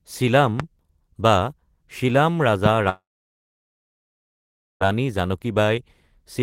শীলাম বা শ্বীলাম ৰাজা ৰাণী জানকী বাই